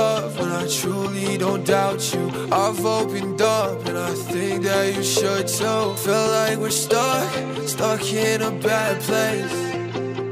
loved when I truly don't doubt you. I've opened up and I think that you should too. Feel like we're stuck, stuck in a bad place.